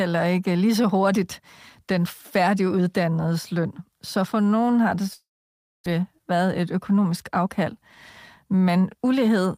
heller ikke lige så hurtigt den færdiguddannedes løn. Så for nogen har det selvfølgelig været et økonomisk afkald. Men ulighed